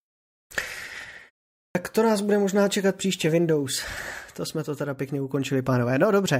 Tak to nás bude možná čekat příště Windows. To jsme to teda pěkně ukončili, pánové. No dobře.